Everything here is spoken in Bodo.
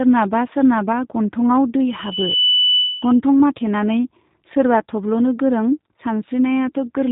सोरनाबा सोरनाबा गन्थङाव दै हाबो। गन्थं माथेनानै, सोरबा थब्ल'नो गोरों, सानस्रिनायाथ' गोरलै